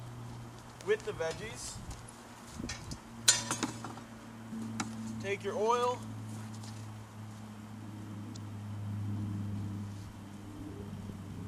with the veggies. Take your oil,